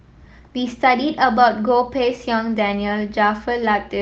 we studied about Goh Pei Siong Daniel Jaafar Latiff